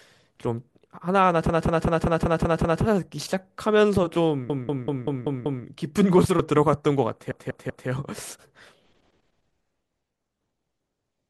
좀 하나하나 찾아듣기 시작하면서 좀 깊은 곳으로 들어갔던 것 같아요.